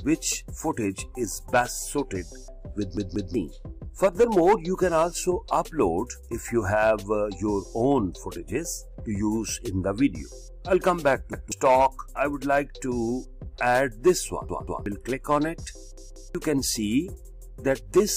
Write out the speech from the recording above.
which footage is best suited with my scene. Furthermore, you can also upload if you have uh, your own footages to use in the video. I'll come back to stock. I would like to add this one. I will click on it. Here you can see that this